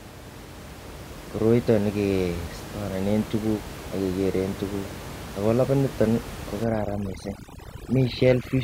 koroito nekeskonenen tukuk akekere tukuk ako labit niton ko kararan missing, Mii shelfishek